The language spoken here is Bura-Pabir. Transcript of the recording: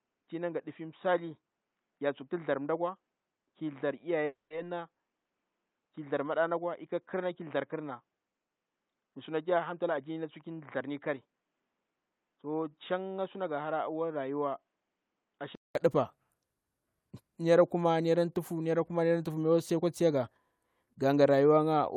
tin yanagha nɗufi msali. Ya tsokti thdyar mdakwa, ki thadjar iyayenna kithzdgr maɗana kwa ikakhir na ki thzdajr khirna, mmi sutuya hamta la adinna ki thzdajr ni khikar; so shanga suna ti gha hara akwa rayuwa ashina ka nupə naira kuma, naira tuhfu, naira kuma, naira tuhfu akwa sai kwa tsiyaga ga gha rayuwa nga